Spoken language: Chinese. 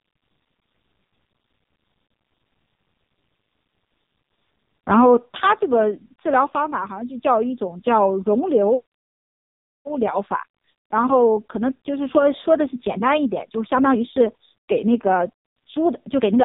然后他这个治疗方法好像就叫一种叫溶瘤然后可能就是说说的是简单一点，就相当于是给那个猪的，就给那个